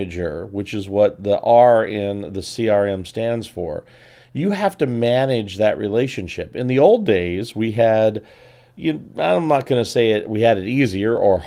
which is what the R in the CRM stands for, you have to manage that relationship. In the old days, we had, you, I'm not going to say it, we had it easier or